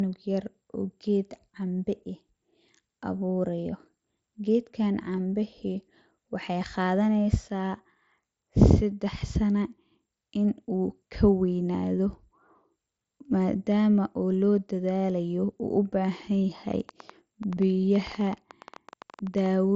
cunug yar oo geed camba eh awuurayo, gedkaan cambahe waxey qadaneysaa seddex sana in uu ka weynaado, madama oo loo dadalayo oo uu u bahan yahay biyaha,